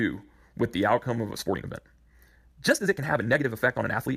do with the outcome of a sporting event. Just as it can have a negative effect on an athlete